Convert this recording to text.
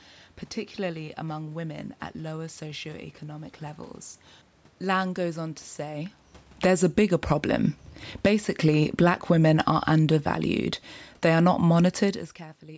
particularly among women at lower socioeconomic levels. Lang goes on to say, There's a bigger problem. Basically, black women are undervalued. They are not monitored as carefully